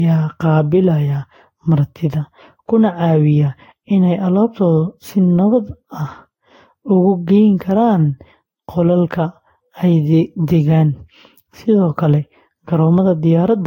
ayaa qaabilaya martida, kuna caawiya inay alaabtooda si nabad ah ugu geyn karaan qolka ay degayaan. Sidoo kale garoomada diyaaradaha,